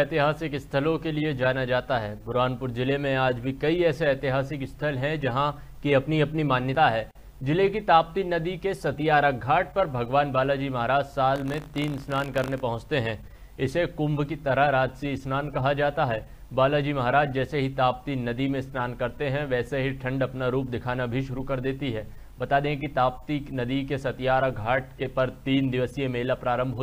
ऐतिहासिक स्थलों के लिए जाना जाता है बुरहानपुर जिले में आज भी कई ऐसे ऐतिहासिक स्थल हैं जहां की अपनी अपनी मान्यता है जिले की ताप्ती नदी के सतियारा घाट पर भगवान बालाजी महाराज साल में तीन स्नान करने पहुंचते हैं इसे कुंभ की तरह राजसी स्नान कहा जाता है बालाजी महाराज जैसे ही ताप्ती नदी में स्नान करते हैं वैसे ही ठंड अपना रूप दिखाना भी शुरू कर देती है बता दें कि ताप्ती नदी के सतियारा घाट के पर तीन दिवसीय मेला प्रारंभ हो